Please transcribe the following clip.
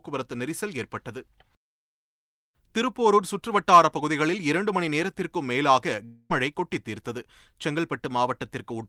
போக்குவரத்து நெரிசல் ஏற்பட்டது திருப்போரூர் சுற்றுவட்டார பகுதிகளில் இரண்டு மணி நேரத்திற்கும் மேலாக கனமழை கொட்டி தீர்த்தது செங்கல்பட்டு மாவட்டத்திற்கு